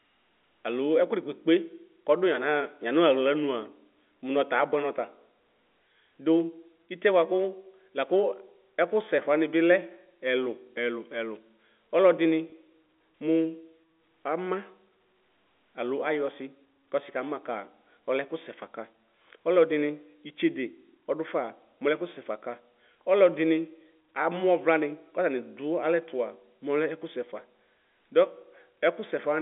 alo ɛkʋ di kpekpe kɔdʋ yana yanʋ aɣlanʋa mʋ nɔta dʋ itiɛ bʋakʋ lakʋ ɛkʋ sɛfa wani bilɛ ɛlʋ ɛlʋ ɛlʋ ɔlɔdini mʋ ama alo ayɔsi kɔsi kamaka ɔlɛ ɛkʋsɛfa ka ɔlɔdini itsede ɔdʋfa mɛ ɔlɛ ɛkʋsɛfa ka ɔlɔdini itsede ɔdʋfa mɛ ɔlɛ ɛkʋsɛfa ka ɔlɔdini amʋ ɔvlani kʋ atani dʋ alɛtʋa mɔlɛ ɛkʋsɛfa dɔk ɛkʋsɛfa